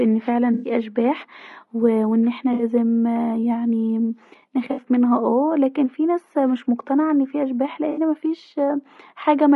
أن فعلا في اشباح في وان احنا لازم يعني نخاف منها اه لاكن في ناس مش مقتنعه أن في فعلا أشباح لأن مفيش حاجه